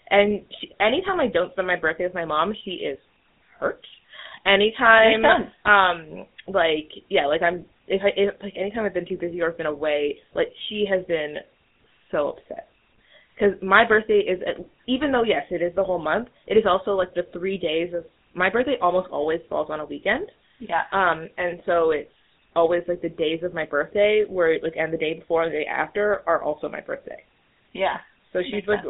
And she, anytime I don't spend my birthday with my mom, she is hurt. Anytime um like yeah, like I'm if I if, like anytime I've been too busy or I've been away, like she has been so upset. Cuz my birthday is at, even though yes, it is the whole month, it is also like the 3 days of my birthday almost always falls on a weekend. Yeah. Um and so it's always like the days of my birthday where like and the day before and the day after are also my birthday. Yeah. So she's Makes like sense.